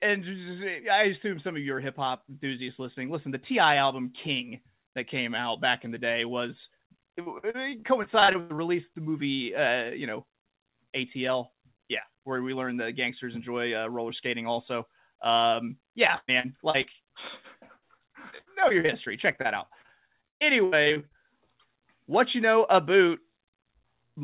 and just, I assume some of your hip hop enthusiasts listening. Listen, the T.I. album King that came out back in the day was it, it coincided with the release of the movie. Uh, you know, ATL where we learned that gangsters enjoy uh, roller skating also. Um, yeah, man, like know your history. Check that out. Anyway, what you know about